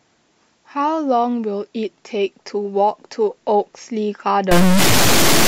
how long will it take to walk to Oxley Garden